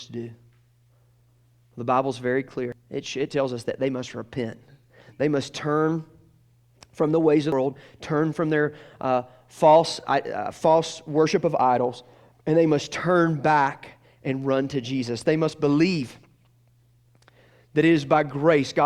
do? The Bible's very clear. It, it tells us that they must repent, they must turn from the ways of world, turn from their uh, false, uh, false worship of idols, and they must turn back and run to Jesus. They must believe that it is by grace,